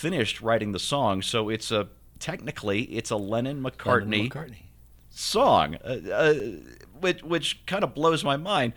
finished writing the song, so it's a technically it's a Lennon McCartney song, uh, uh, which which kind of blows my mind.